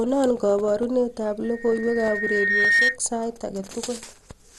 konon koborunet ab logoiwek ab ureryosyek sait agetugul